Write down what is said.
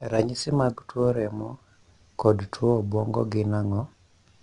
Ranyisi mag tuo remo kod tuo obwongo gin ang'o?